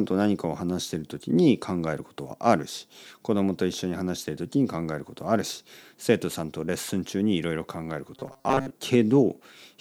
んと何かを話してる時に考えることはあるし子供と一緒に話してる時に考えることはあるし生徒さんとレッスン中にいろいろ考えることはあるけど